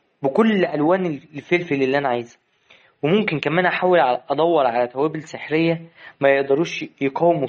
بكل ألوان الفلفل اللي أنا عايزها وممكن كمان أحاول أدور على توابل سحرية ميقدروش يقاوموا